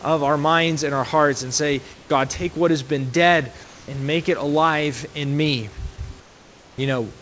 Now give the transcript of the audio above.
of our minds and our hearts and say, God, take what has been dead and make it alive in me. You know,